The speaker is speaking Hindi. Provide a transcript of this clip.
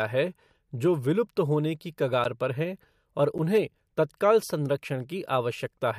है जो विलुप्त होने की कगार पर हैं और उन्हें तत्काल संरक्षण की आवश्यकता